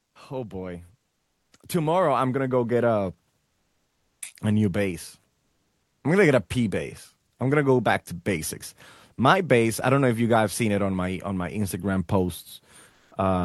Oh boy. Tomorrow I'm gonna go get a a new bass I'm gonna get a P bass. I'm gonna go back to basics. My bass, I don't know if you guys have seen it on my on my Instagram posts. Uh